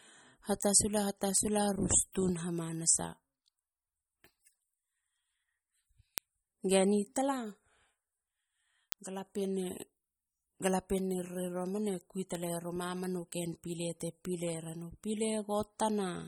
hatasula. hatasula. rus tun hamanasa. Ge ni tala. galapieniri romane kui taleiera mamanu ken pile te pileren. U pile gotana.